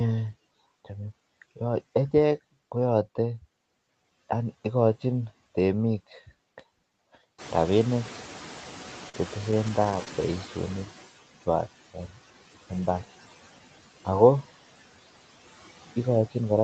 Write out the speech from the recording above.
nee echek ko yote yaani igochin temik rabinik che tesentai boisionikwak eng mbar ago ikochin korak